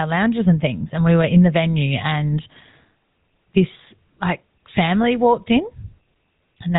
our lounges and things. And we were in the venue and this like family walked in and